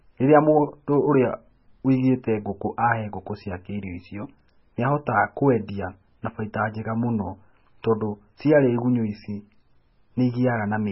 Rĩrĩa mũndũ ũrĩa ũigĩte ngũkũ ahe ngũkũ ciake irio icio nĩ ahotaga kwendia na baita njega mũno tondũ ciarĩa igunyũ ici nĩigĩaga na